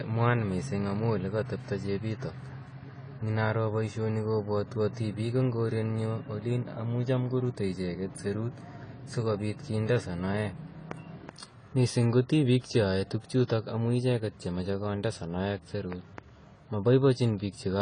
mwaan missing' amu ole ktepto chepitok. Inaro poishoni lopwatwa tipiik eng koren nyu olin amu cham korutei icheget serut si kopit kinde sonoek. Missing' ko tipiik che yae tugchutook amu icheget che mache konde sonoek seruut. Mapoipocin piik che